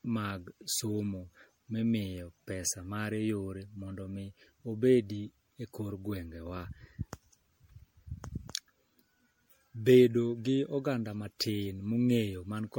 mag somo mimiyo pesa mare yore mondo mi obedi e kor gwenge wa. Bedo gi oganda matin mong'eyo man